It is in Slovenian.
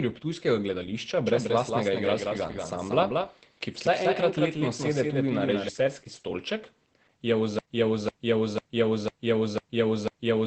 ptujskega gledališča brez lastnega igralskega ansambla, ki vsaj enkrat letno sede tudi na režiserski stolček, je v